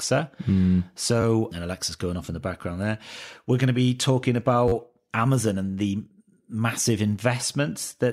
Alexa. Mm. So, and Alexa's going off in the background there. We're going to be talking about Amazon and the massive investments that